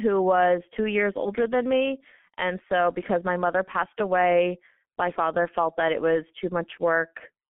who was two years older than me. And so, because my mother passed away, my father felt that it was too much work